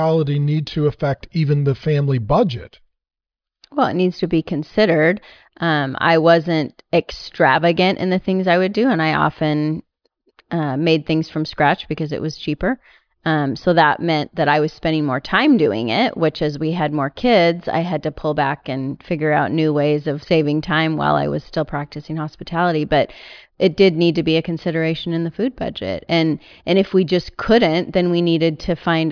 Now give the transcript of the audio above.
need to affect even the family budget? Well, it needs to be considered. Um, I wasn't extravagant in the things I would do, and I often uh, made things from scratch because it was cheaper. Um, so that meant that I was spending more time doing it, which as we had more kids, I had to pull back and figure out new ways of saving time while I was still practicing hospitality. But it did need to be a consideration in the food budget. And and if we just couldn't, then we needed to find